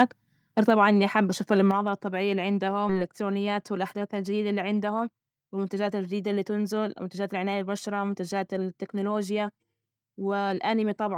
غير طبعا إني أحب أشوف المناظرة الطبيعية اللي عندهم الإلكترونيات والأحداث الجديدة اللي عندهم، والمنتجات الجديدة اللي تنزل منتجات العناية بالبشرة، ومنتجات التكنولوجيا، والأنمي طبعا